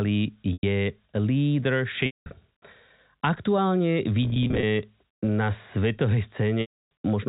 je leadership. Aktuálne vidíme na svetovej scéne, možno